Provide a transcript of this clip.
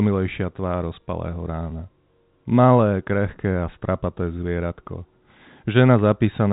tvár ospalého rána. Malé, krehké a strapaté zvieratko. Žena zapísaná